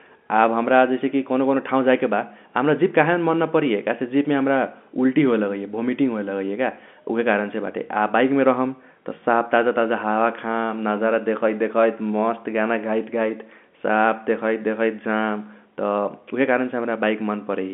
आब हमरा जैसे कि कौनो कौनो ठाउ जाइके बा। आ हमरा जीप काहे मन न परैये काहेसे जीपमे हमरा उल्टी होए लगैये भोमीटिंग होए लगैये का उइहे कारणसे बाटे। आ बाइकमे रहम त साफ ताजा ताजा हावा खाम नजारा देखैत देखैत मस्त गाना गाइत गाइत साफ देखैत देखैत जाम त उइहे कारणसे हमरा बाइक मन परैये